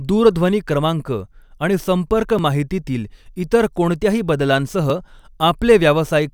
दूरध्वनी क्रमांक आणि संपर्क माहितीतील इतर कोणत्याही बदलांसह आपले व्यावसायिक